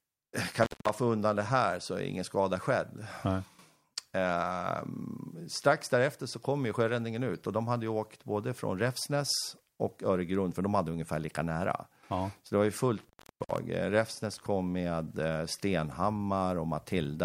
Kan få undan det här så är ingen skada skedd. Nej. Eh, strax därefter så kom ju sjöräddningen ut och de hade ju åkt både från Räfsnäs och Öregrund, för de hade ungefär lika nära. Ja. Så det var ju fullt Eh, Räfsnäs kom med eh, Stenhammar och Matilda,